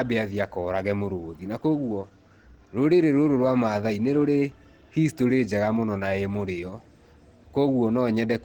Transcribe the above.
ambe athiĩ akorage mũrũthi na kũoguo rũrĩrĩ rũrũ rwa Mathai nĩrũrĩ history njega na ĩ mũrĩo kũoguo no nyende